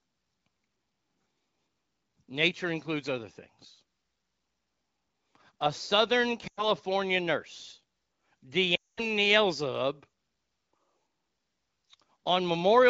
Nature includes other things. A Southern California nurse, Deanne Nielzub, on Memorial